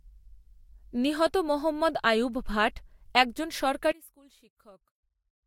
নিহত মহম্মদ আয়ুব ভাট এক জন সরকারি স্কুলশিক্ষক